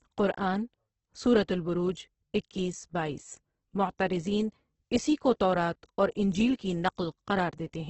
قرآن سورۃ البروج اکیس بایس معترضین اسی کو تورات اور انجیل کی نقل قرار دیتے ہیں